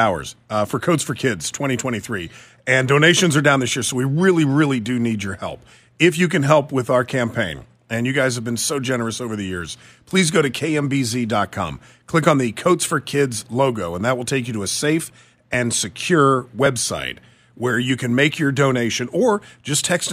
hours uh, for Coats for Kids 2023. And donations are down this year. So we really, really do need your help. If you can help with our campaign, and you guys have been so generous over the years, please go to kmbz.com. Click on the Coats for Kids logo, and that will take you to a safe and secure website where you can make your donation or just text